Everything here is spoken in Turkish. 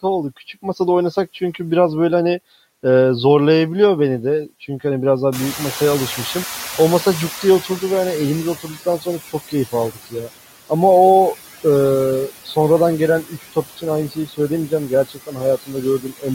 oldu. Küçük masada oynasak çünkü biraz böyle hani e, zorlayabiliyor beni de. Çünkü hani biraz daha büyük masaya alışmışım. O masa cuk diye oturdu ve hani elimize oturduktan sonra çok keyif aldık ya. Ama o e, sonradan gelen 3 top için aynı şeyi söylemeyeceğim. Gerçekten hayatımda gördüğüm en